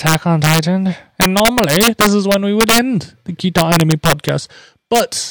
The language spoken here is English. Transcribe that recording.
Attack on Titan. And normally, this is when we would end the Kita Anime Podcast. But